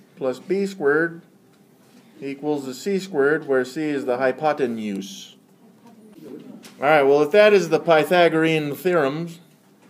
plus b squared equals the c squared, where c is the hypotenuse. All right, well, if that is the Pythagorean theorem,